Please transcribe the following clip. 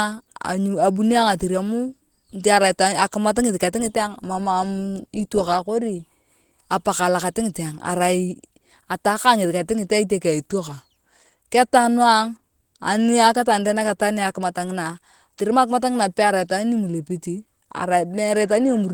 ayonga abuni atorem arai itaaan akimat ngethi katingit ayong mamuuuu itokang kori apakang lokatingit ayong arai ataakang ngethi katingit ayong itiokeng aitokang ketanu ayong ani akitenet naketania akimat ngina atonam akimat ngina pe arai itwaan ni mulepitiiii meere itwaan ni emuri